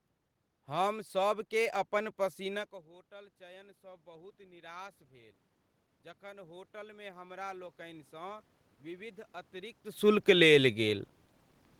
हम सब के अपन पसिन्नक होटल चयन स बहुत निराशा भेल जखन होटल में हमरा लोकनि सँ विविध अतिरिक्त शुल्क लेल गेल।